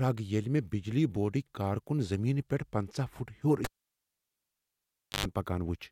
رگ ییٚلہ مےٚ بجلی بورڈٕکۍ کارکن زمین پیٹھٕ پَنژہَ فُٹ ہیوٚر پکنان وٕچھ